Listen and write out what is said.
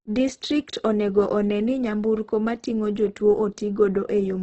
Distrikt onego oneni nyamburko mating'o jotuo oti godo e yoo